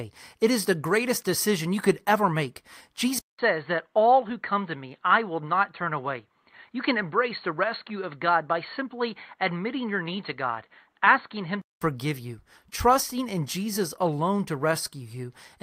It is the greatest decision you could ever make. Jesus says that all who come to me, I will not turn away. You can embrace the rescue of God by simply admitting your need to God, asking Him to forgive you, trusting in Jesus alone to rescue you,